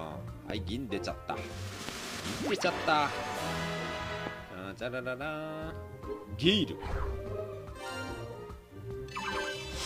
はい銀出ちゃった銀出ちゃったあじゃらららゲイル